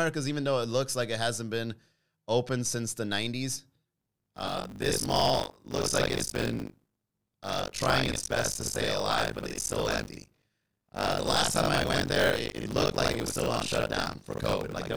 Americas, even though it looks like it hasn't been open since the '90s, uh, this mall looks like it's been uh, trying its best to stay alive, but it's still empty. Uh, the last time I went there, it, it, looked like it was still on shutdown for COVID. Like there